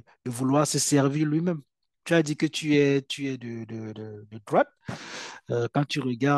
de vouloir se servir lui-même. Tu as dit que tu es, tu es de, de, de de droite. Euh, quand tu regardes,